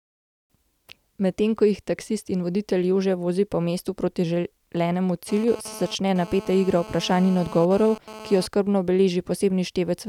Medtem ko jih taksist in voditelj Jože vozi po mestu proti želenemu cilju, se začne napeta igra vprašanj in odgovorov, ki jo skrbno beleži posebni števec